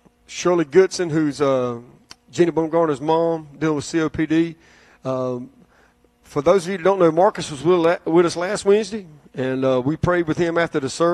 Shirley Goodson, who's uh, Gina Baumgartner's mom, dealing with COPD. Um, for those of you who don't know, Marcus was with us last Wednesday, and uh, we prayed with him after the